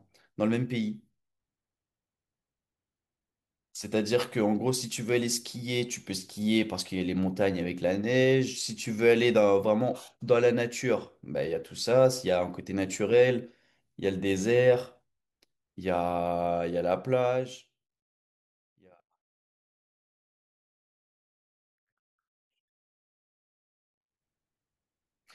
dans le même pays. C'est-à-dire que en gros si tu veux aller skier, tu peux skier parce qu'il y a les montagnes avec la neige. Si tu veux aller dans, vraiment dans la nature, bah il y a tout ça. S'il y a un côté naturel, il y a le désert, il y a, il y a la plage.